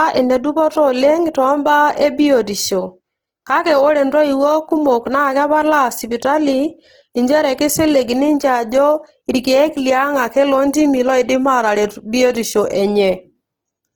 enedupoto oleng toombaa e biotisho kake ore intoiwuo kumok naa kepalaa sipitali inchere kisilig ninche ajo irkeek liang ake loontimi loidim ataret biotisho enye.